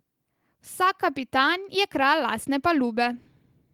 Vsak kapitan je kralj lastne palube.